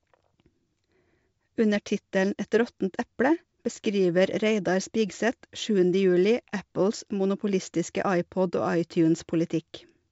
Under tittelen "Et råttent eple" beskriver Reidar Spigseth 7. juli Apples monopolistiske iPod- og iTunes-politikk.